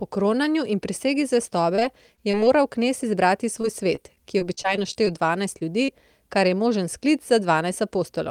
kronanju in prisegi zvestobe je moral knez izbrati svoj svet, ki je običajno štel dvanajst ljudi, kar je možen sklic na dvanajst apostolov.